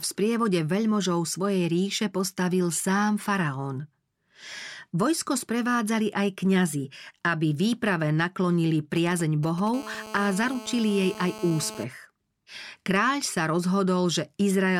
v sprievode veľmožov svojej ríše postavil sám faraón. Vojsko sprevádzali aj kňazi, aby výprave naklonili priazeň bohov a zaručili jej aj úspech. Kráľ sa rozhodol, že